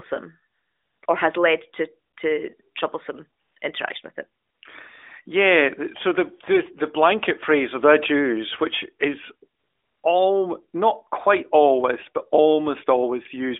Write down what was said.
troublesome, or has led to to troublesome interaction with it. Yeah, so the the, the blanket phrase of "the Jews," which is all not quite always, but almost always used